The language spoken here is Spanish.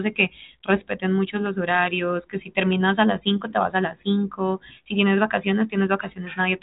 hace que respeten mucho los horarios, que si terminas a las 5 te vas a las 5, si tienes vacaciones, tienes vacaciones, nadie te